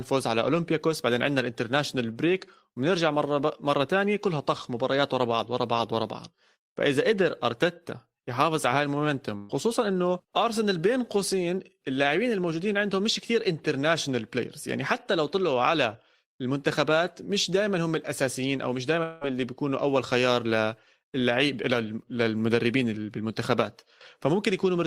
فوز على اولمبياكوس بعدين عندنا الانترناشنال بريك وبنرجع مره ب... مره ثانيه كلها طخ مباريات ورا بعض ورا بعض ورا بعض فاذا قدر ارتيتا يحافظ على هاي المومنتم وخصوصا انه ارسنال بين قوسين اللاعبين الموجودين عندهم مش كثير انترناشنال بلايرز يعني حتى لو طلعوا على المنتخبات مش دائما هم الاساسيين او مش دائما اللي بيكونوا اول خيار اللعيب للمدربين بالمنتخبات فممكن يكونوا